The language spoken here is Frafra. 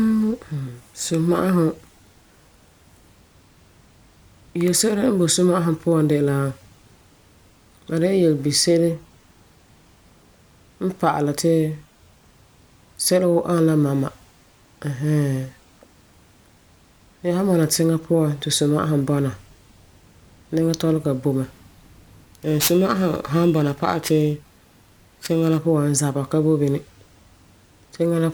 Suma'asum, yelese'ere n boi suma'asum puan de la a de la yelebise'ere n pa'alɛ ti sɛla woo ani mama ɛɛn hɛɛn. Ya san bɔna tiŋa puan ti suma'asum bɔna nɛŋa tɔlega boi mɛ. And suma'asum san pa'alɛ ti tiŋa la puan zaba ka boi bini. Tiŋa la